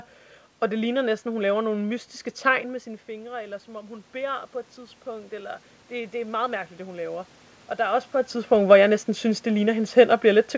Og det ligner næsten, hun laver nogle mystiske tegn med sine fingre, eller som om hun beder på et tidspunkt, eller det, det er meget mærkeligt, det hun laver. Og der er også på et tidspunkt, hvor jeg næsten synes, det ligner hendes hænder bliver lidt til